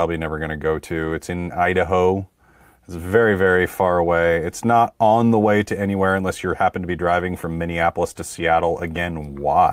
probably never going to go to. It's in Idaho. It's very, very far away. It's not on the way to anywhere unless you happen to be driving from Minneapolis to Seattle. Again, why?